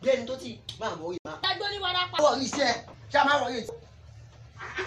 bí ẹni tó ti máa mọ̀ orí máa. yá gbó ní warapa. wọ̀ orí iṣẹ́ ṣá máa wọ̀ orí iṣẹ́ o.